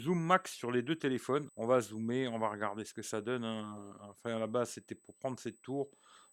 zoom max sur les deux téléphones. On va zoomer, on va regarder ce que ça donne. Hein. Enfin, à la base, c'était pour prendre cette tour.